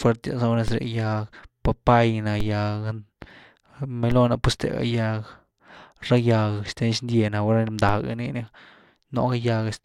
fuertyas nú nez réh gýag papay na, gýag melón, pues thegani, gýag- ra gýag xthen xndya na, gulá ra bndag’e nii ni, nú ra gýag